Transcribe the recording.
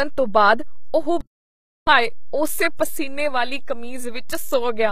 ਤੋਂ ਬਾਅਦ ਉਹ ਨਹਾਏ ਉਸੇ ਪਸੀਨੇ ਵਾਲੀ ਕਮੀਜ਼ ਵਿੱਚ ਸੌਂ ਗਿਆ।